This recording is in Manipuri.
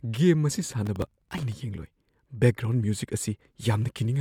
ꯒꯦꯝ ꯑꯁꯤ ꯁꯥꯟꯅꯕ ꯑꯩꯅ ꯌꯦꯡꯂꯣꯏ꯫ ꯕꯦꯛꯒ꯭ꯔꯥꯎꯟ ꯃ꯭ꯌꯨꯖꯤꯛ ꯑꯁꯤ ꯌꯥꯝꯅ ꯀꯤꯅꯤꯉꯥꯏ